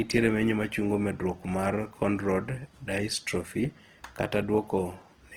nitiere menyo machungo medruok mar Cone rod dystrophykata duoko